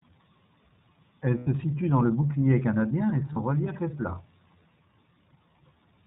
Elle se situe dans le bouclier canadien et son relief est plat.